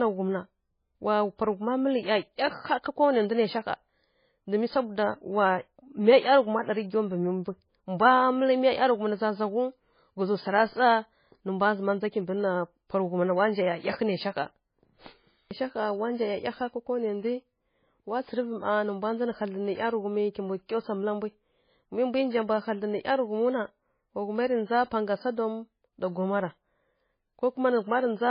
ghum na wa pa ra ghuma mǝl iyayagha ka kalwana nda nǝsh gha wa miya ˈyaraghum ɗari giwǝ mɓǝ mbwǝ mbwa mǝl miya ˈyaraghum nǝ na zaghǝw ghǝzǝ ra sa nǝ mbwa nja kimɓǝ nǝ pa ri ghum na wa ja iyayaghi nǝ shǝgha wa nja iyayaghi kalwanǝ ndǝ wa tsǝrǝvǝ nǝ mbwa nja nǝ hadlǝn nǝ ˈyaraghum kalwana ndǝ mǝ mbwǝ nja mbwa hadlǝn nǝ ˈyaraghum nǝ wa wuma ri nja pa ngga sodum mba gomara ko kuma nǝ wuma ri nja